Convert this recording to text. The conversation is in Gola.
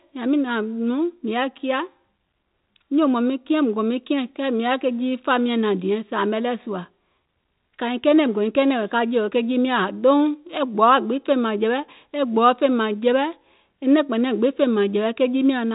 yȧwi nȧȧŋ nyùùŋ mìŋ yaȧ kiȧ, nyùùŋ mȧŋ miŋ kiɛ̀ŋ muŋ gò miŋ kiɛ̀ŋ, mìŋ yaȧ jiifȧa miɛ̀ŋ diɛŋ sȧȧmɛ lɛɛ̀ sùȧ, kȧiŋ kɛɛnɛ̀ŋ mìŋ gòiŋ kɛɛnɛ̀ŋ wèè ka jèo ke jii miɛ̀ŋ yaȧ ɗouŋ, e gbòa gbiŋ fèìm mȧŋjɛ̀wɛ, e gbɔ̀ɔŋ gbiŋ fèìm mȧŋjɛ̀wɛ, nɛ̀ŋ kpɛ̀nɛŋ gbiŋ fèìm mȧŋjɛ̀wɛ ke jii miɛ̀ŋ yaȧ